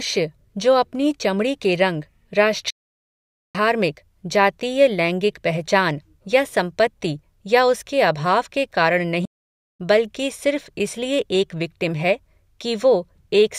मनुष्य, जो अपनी चमड़ी के रंग, राष्ट्रीयता, धार्मिक, जातीय लैंगिक पहचान, या सम्पत्ति, या उसके अभाव के कारण नहीं, बल्कि सिर्फ़ इसलिये एक विक्टिम है, कि वो, एक